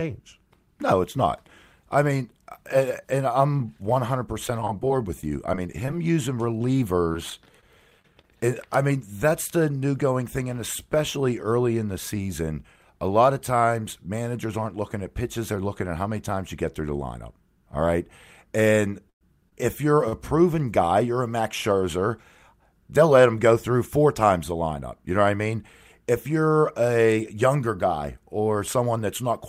change. No, it's not. I mean, and I'm 100% on board with you. I mean, him using relievers, I mean, that's the new going thing, and especially early in the season – a lot of times managers aren't looking at pitches, they're looking at how many times you get through the lineup. All right. And if you're a proven guy, you're a Max Scherzer, they'll let him go through four times the lineup. You know what I mean? If you're a younger guy or someone that's not